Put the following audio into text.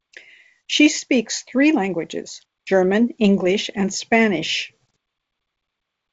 She speaks three languages, German, English, and Spanish.